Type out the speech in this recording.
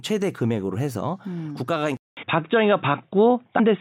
최대 금액으로 해서 음. 국가가 그러니까 박정희가 받고 딴 데